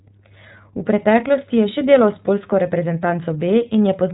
V preteklosti je že delal s poljsko reprezentanco B in je